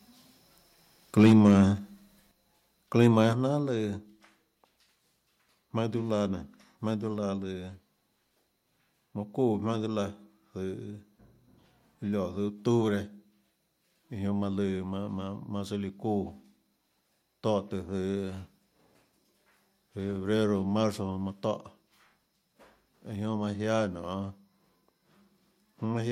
clima clima guionà jnanhà lùã jmaønâ tiuâ laã nénå jmaønâ tiuâ laã lùã manã çuúã jmaønâ tiuâ laã zøhå iâ lioè zøhå octubre iã jonã manã lùã manã manã manã søã líã çuúã tóhã tùhå zøhå zøhå febrero marzo manã tóhã iã joã manã jiáâ nionê manã